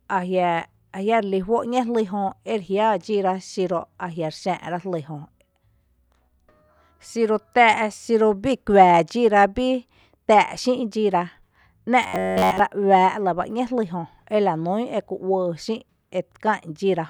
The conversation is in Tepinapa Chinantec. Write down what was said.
a jia re lí juó’ ‘ñée jlý jö re jiⱥⱥ dxíra xiro a jia’ xⱥⱥ’ rá jlý jö, xiru tⱥⱥ’ xiru bii kuⱥⱥ’ dxíra bí, ‘nⱥ’ re xⱥⱥ’ra uⱥⱥ’ lɇba ´ñee jlí jö ela nún ekú uɇɇ xï’ ere ká’an dxíra